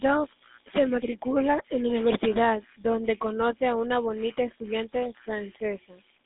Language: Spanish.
Dave se matricula en la universidad, donde conoce a un bonita estudiante Francesa.